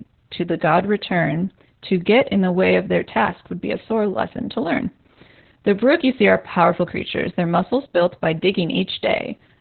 to the god return. To get in the way of their task would be a sore lesson to learn. The Brook you see are powerful creatures, their muscles built by digging each day.